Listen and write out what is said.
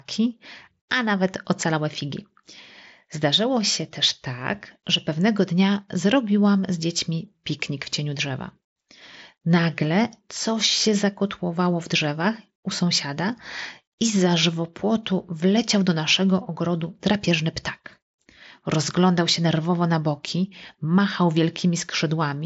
szpaki, a nawet ocalałe figi. Zdarzyło się też tak, że pewnego dnia zrobiłam z dziećmi piknik w cieniu drzewa. Nagle coś się zakotłowało w drzewach u sąsiada i za żywopłotu wleciał do naszego ogrodu drapieżny ptak. Rozglądał się nerwowo na boki, machał wielkimi skrzydłami,